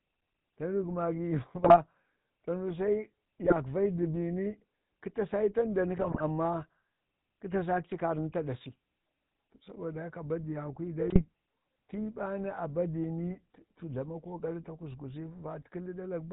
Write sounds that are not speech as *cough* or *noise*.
tanu gama gi *laughs* gəma, tanu sai yagvayi du bini kə tasai tandanu kan amma kə tasakci karantu ta ɗasi. to saboda haka badiya kwi dai tii ɓai a badii ni tə tə jlama kokari ta kuzguzi fəvatkəl; ɗalak